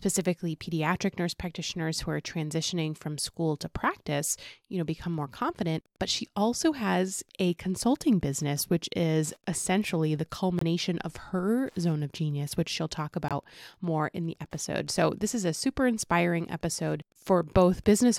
specifically pediatric nurse practitioners who are transitioning from school to practice, you know, become more confident. But she also has a consulting business, which is essentially the culmination of her zone of genius, which she'll talk about more in the episode. So, this is a super inspiring episode for both business